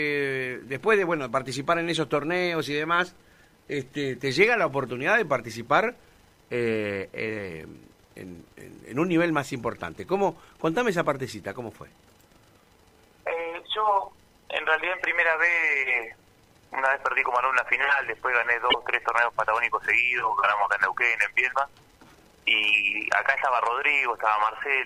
después de bueno participar en esos torneos y demás, este, te llega la oportunidad de participar eh, eh, en, un nivel más importante. ¿Cómo, contame esa partecita, ¿cómo fue? Eh, yo, en realidad, en primera vez, una vez perdí como en una final, después gané dos, tres torneos patagónicos seguidos, ganamos acá en Neuquén, en Piedma. y acá estaba Rodrigo, estaba Marcelo,